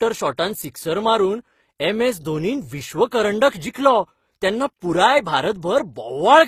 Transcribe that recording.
शॉटान sixer मारून M. S. धोनीन विश्व करंड जिखलो तेन्ना पुराय भारतभर बोव्वाळ